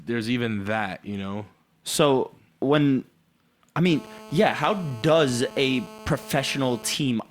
there's even that you know. So when, I mean, yeah, how does a professional team